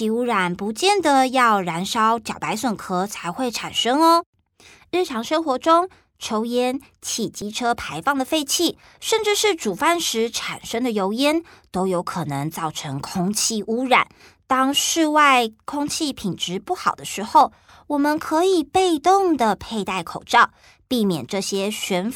污染不见得要燃烧角白笋壳才会产生哦。日常生活中，抽烟、汽机车排放的废气，甚至是煮饭时产生的油烟，都有可能造成空气污染。当室外空气品质不好的时候，我们可以被动的佩戴口罩，避免这些悬